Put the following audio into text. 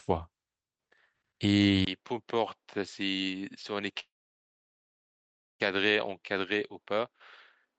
fois. Et peu importe si, si on est cadré, encadré ou pas, euh, à la fin, tu vois, il va arriver